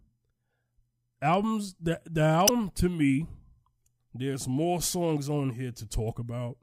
albums the, the album to me, there's more songs on here to talk about.